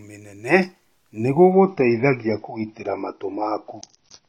mĩnene nĩ gũgũteithagia kũgitĩra matũ maku.